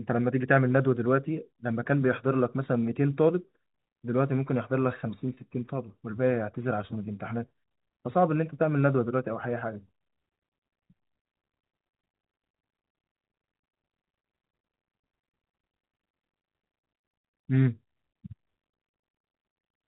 أنت لما تيجي تعمل ندوة دلوقتي لما كان بيحضر لك مثلا 200 طالب دلوقتي ممكن يحضر لك 50 60 طالب والباقي يعتذر عشان الامتحانات فصعب ان انت تعمل ندوه دلوقتي او اي حاجه امم